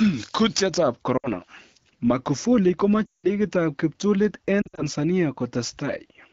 Kutietab Korona: Magufuli komoche ligit ab kiptulit en Tanzania kotestai